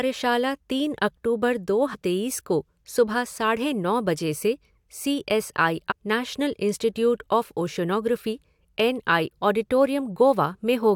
कार्यशाला तीन अक्टूबर दो तेईस को सुबह साढ़े नौ बजे से C S I national institute of oceanography, N I auditorium, Goa में